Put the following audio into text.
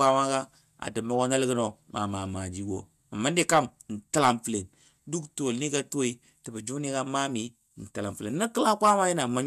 kwaama də mɔgɔ nəlgə nɔ ma maaji wɔ məndi kam N təlam fəlen tʊwɔl gə maami